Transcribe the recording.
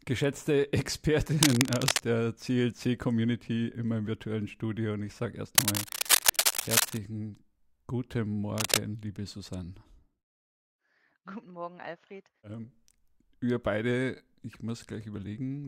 geschätzte Expertin aus der CLC-Community in meinem virtuellen Studio und ich sage erst einmal herzlichen guten Morgen, liebe Susanne. Guten Morgen, Alfred. Ähm, wir beide, ich muss gleich überlegen